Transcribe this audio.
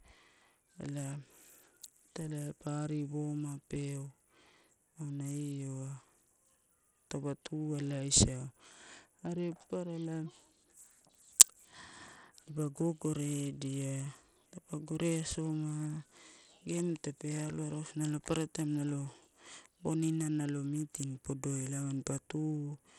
ela italai pa ari wamup eu, auna ioai taupa tualaisau. Are papara ela dipa gogoredia tadipa gore asoma game tape aloa rausu nalo papara taim nalo boninai meeting poeloi ela manpa tu,